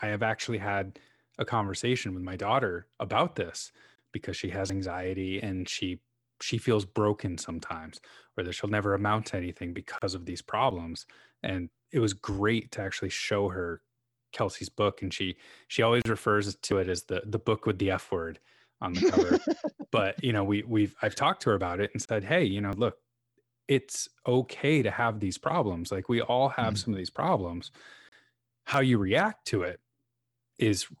I have actually had a conversation with my daughter about this because she has anxiety and she she feels broken sometimes or that she'll never amount to anything because of these problems and it was great to actually show her Kelsey's book and she she always refers to it as the the book with the F word on the cover. but you know, we we've I've talked to her about it and said, "Hey, you know, look, it's okay to have these problems. Like we all have mm-hmm. some of these problems. How you react to it is